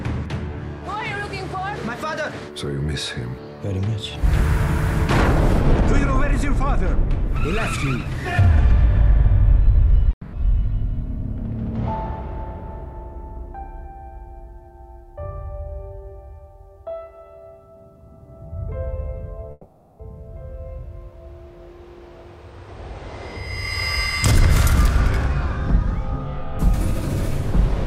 Who are you looking for? My father! So you miss him? Very much. Do you know where is your father? He left you.